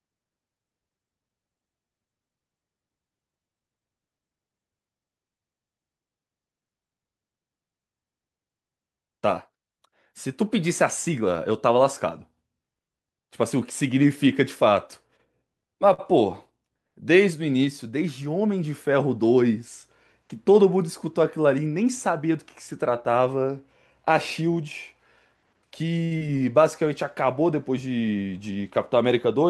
Tá. Se tu pedisse a sigla, eu tava lascado. Tipo assim, o que significa de fato. Mas, pô, desde o início, desde Homem de Ferro 2, que todo mundo escutou aquilo ali, e nem sabia do que, que se tratava. A Shield, que basicamente acabou depois de, de Capitão América 2,